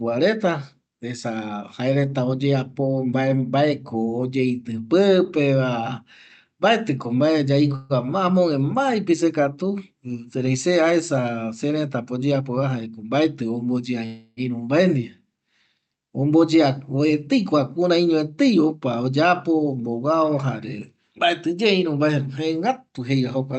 kua reta esa jaereta oyeapo mbae mbaeko oyetƚ pƚpeva mbaetƚko mbae yaikua ma amogue ma ipise katu erei se aesa seretape oyeapova jaeko mbaetƚ omboyea iru mbae ndie omboyeaetei kua kuraiñoetei opa oyapo omboguao jare mbaetƚye iru mbae jegätu jeiva